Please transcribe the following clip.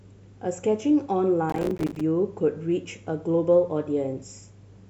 a scathing online review could reach a global audience